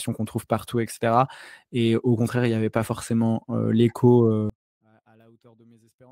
qu'on trouve partout, etc. Et au contraire, il n'y avait pas forcément euh, l'écho euh, à, la hauteur de mes espérances.